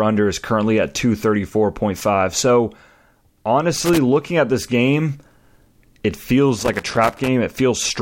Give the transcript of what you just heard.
under is currently at 234.5. So honestly, looking at this game, it feels like a trap game. It feels